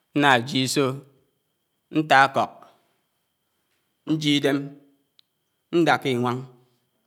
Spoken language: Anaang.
má jíé ísó, ñtá ùkók, ñjíé ídém, ñdáká íwáñ.